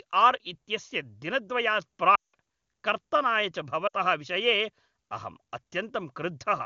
इत्यस्य दिनद्वयात् प्राक् कर्तनाय च भवतः विषये अहम् अत्यन्तं क्रुद्धः ।